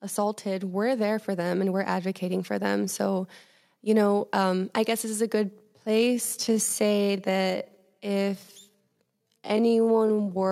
assaulted, we're there for them and we're advocating for them. So, you know, um, I guess this is a good place to say that if anyone